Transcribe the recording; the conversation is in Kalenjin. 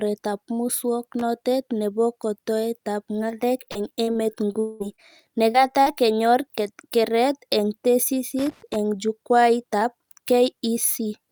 oretab muswoknotet nebo kotoetab ngalek eng emet nguni, nekata kenyor keret eng tesisyit eng jukwaitab KEC